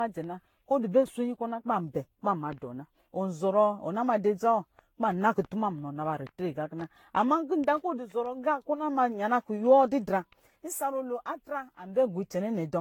majɛ na kiwɔ bɛ so nyi kɔ na kiba bɛ ki ba madɔ na ɔnzɔrɔ kɔ ma dedzawɔ ki bana kutuma munɔ naba ritrena, ama nki nda ki ɔdi zɔrɔ gā kɔ na ma yana kuyo wɔ didi ā atra anbɛ gɔ ikɛnɛ nɛ gu